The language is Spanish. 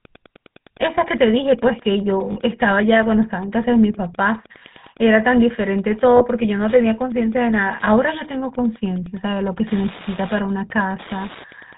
esa que te dije, pues que yo estaba ya cuando estaba en casa de mis papás, era tan diferente todo porque yo no tenía conciencia de nada. Ahora yo tengo conciencia, ¿sabes? Lo que se necesita para una casa,